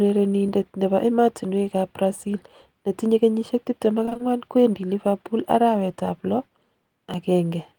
urerenidet nebo emotinwek kap Brazil netinye kenyishek 24 kwendi Liverpool arawetab lo 1.